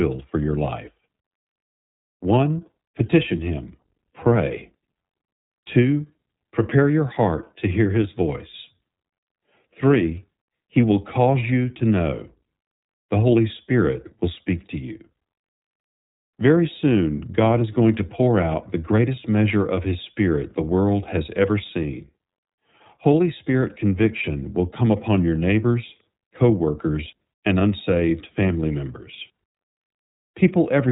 will for your life. 1. Petition Him, pray. 2. Prepare your heart to hear His voice. 3. He will cause you to know. The Holy Spirit will speak to you. Very soon, God is going to pour out the greatest measure of His Spirit the world has ever seen. Holy Spirit conviction will come upon your neighbors, co workers, and unsaved family members. People